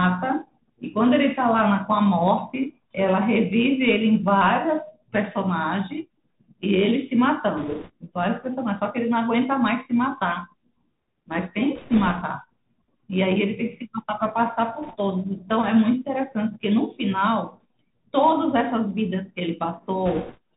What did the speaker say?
mata, e quando ele tá lá na- com a morte, ela revive ele em várias personagens e ele se matando. Em Vários personagens, só que ele não aguenta mais se matar, mas tem que se matar. E aí ele tem que se matar para passar por todos. Então é muito interessante, porque no final, todas essas vidas que ele passou,